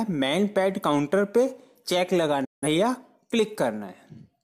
है main pad counter पे check लगाना या क्लिक करना है